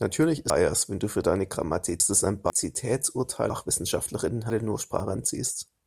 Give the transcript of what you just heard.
Natürlich ist es ein Bias, wenn du für deine Grammatizitätsurteile nur SprachwissenschaftlerInnen heranziehst.